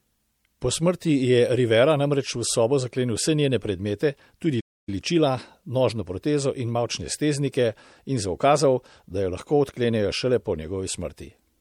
Po smrti je Rivera namreč v sobo zaklenil vse njene predmete, tudi ličila, nožno protezo in mavčne steznike, in zaukazal, da jo lahko odklenejo šele po njegovi smrti.